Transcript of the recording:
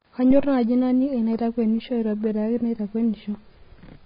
kanyor naaji naning' inaitakwenisho aitobiraki naitakwenisho